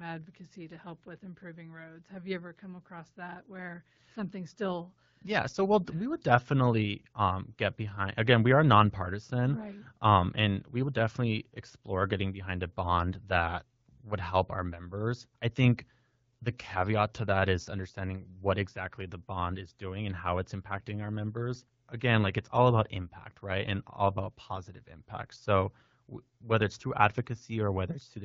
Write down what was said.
advocacy to help with improving roads. Have you ever come across that where something still? Yeah, so well, we would definitely um, get behind. Again, we are nonpartisan, right. um, and we would definitely explore getting behind a bond that would help our members. I think the caveat to that is understanding what exactly the bond is doing and how it's impacting our members. Again, like it's all about impact, right? And all about positive impact. So whether it's through advocacy or whether it's through the